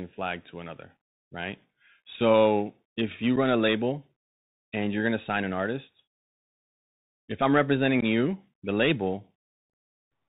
flag to another, right? So if you run a label and you're going to sign an artist, if I'm representing you, the label,